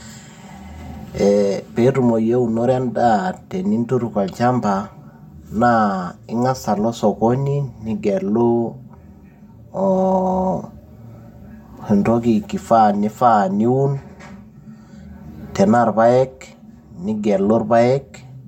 eh petumoyu eunore endaa teninduruk olchamba, naa ing'asa alo osokoni nigelu o entoki kifaa nifaa niun, tenaa irpaek nigelu irpaek